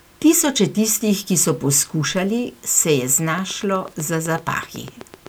Tisoče tistih, ki so poskušali, se je znašlo za zapahi.